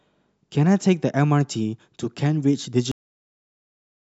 can I take the M R T to Kent Ridge Digital